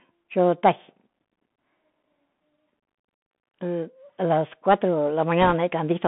ño tái las kuatró a mañá nanēꞌé kantíto